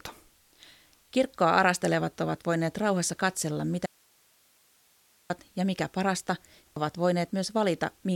Kirkkoa arastelevat ovat voineet rauhassa katsella, mitä ja mikä parasta, ovat voineet myös valita,